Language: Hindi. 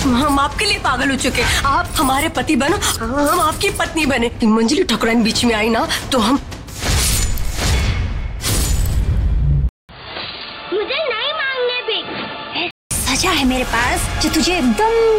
हम आपके लिए पागल हो चुके आप हमारे पति बनो हम आपकी पत्नी बने मंजिली ठकुराइन बीच में आई ना तो हम मुझे नहीं मांगने भी ऐसी सजा है मेरे पास जो तुझे एकदम